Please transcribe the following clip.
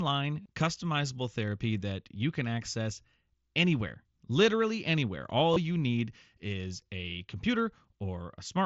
online, customizable therapy that you can access anywhere, literally anywhere. All you need is a computer or a